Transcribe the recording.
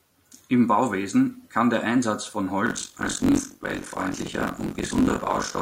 Im Bauwesen kann der Einsatz von Holz als umweltfreundlicher und gesunder Baustoff